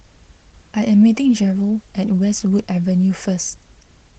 I am meeting Jerold at Westwood Avenue first